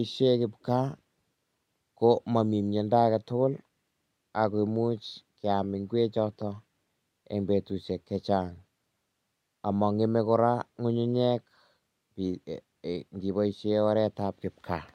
kipkaa ko mami miondo age tugul ne much keam ngwechoto eng betusiek che chang. Amang'eme kora ng'ung'unyek ngiboisie oretab kipkaa,